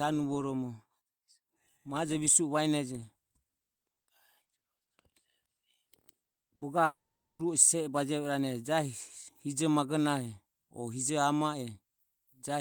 sanuvoromo majo visue vaenejo bogave juroho sise i bajevo i ranejo jahi hijo magonahe o hijo ama e o jahi